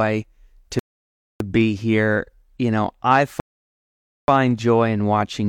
to be here. You know, I find joy in watching